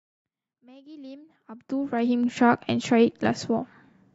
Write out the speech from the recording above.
Maggie Lim Abdul Rahim Ishak and Syed Alsagoff